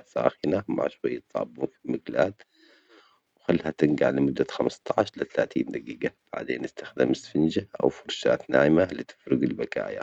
ساخنة مع شوية صابون في المجلاة وخليها تنجع لمدة خمسة عشر إلى ثلاثين دجيجة، بعدين استخدم إسفنجة أو فرشاة ناعمة لتفرج البقايا،